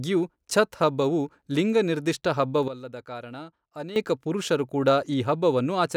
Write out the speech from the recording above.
ಛತ್ ಹಬ್ಬವು, ಲಿಂಗ ನಿರ್ದಿಷ್ಟ ಹಬ್ಬವಲ್ಲದ ಕಾರಣ ಅನೇಕ ಪುರುಷರು ಕೂಡ ಈ ಹಬ್ಬವನ್ನು